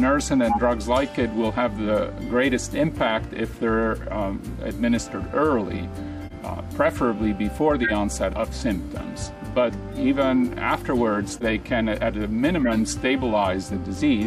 nusinersen and drugs like it will have the greatest impact if they're um, administered early, uh, preferably before the onset of symptoms. But even afterwards, they can, at a minimum, stabilize the disease